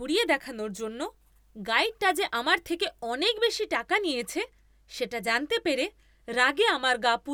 ঘুরিয়ে দেখানোর জন্য গাইডটা যে আমার থেকে অনেক বেশি টাকা নিয়েছে সেটা জানতে পেরে রাগে আমার গা পুরো